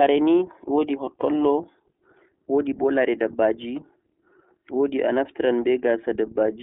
karee nii wodi hottollo, wodi laree dabbaji, wodi gasa dabbaji,